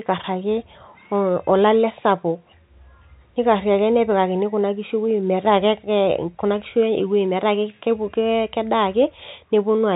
nikaraki olale sapuk nikarii nepikakini kuna kishuu ewue metaa kedaa akee nepunuu